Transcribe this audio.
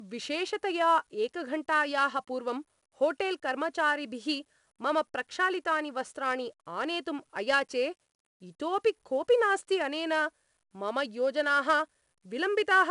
विशेषतया एकघण्टायाः पूर्वं होटेल् कर्मचारिभिः मम प्रक्षालितानि वस्त्राणि आनेतुम् अयाचे, इतोपि कोपि नास्ति अनेन मम योजनाः विलम्बिताः